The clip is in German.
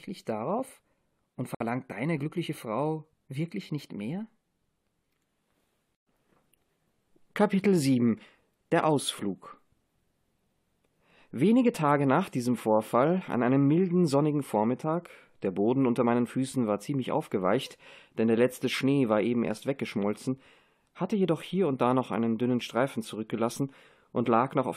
darauf? Und verlangt deine glückliche Frau wirklich nicht mehr? Kapitel 7 Der Ausflug Wenige Tage nach diesem Vorfall, an einem milden, sonnigen Vormittag, der Boden unter meinen Füßen war ziemlich aufgeweicht, denn der letzte Schnee war eben erst weggeschmolzen, hatte jedoch hier und da noch einen dünnen Streifen zurückgelassen und lag noch auf